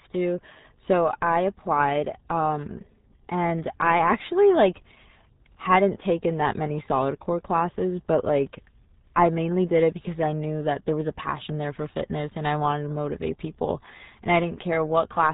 to. So I applied. Um, and I actually like hadn't taken that many solid core classes, but like I mainly did it because I knew that there was a passion there for fitness and I wanted to motivate people. And I didn't care what class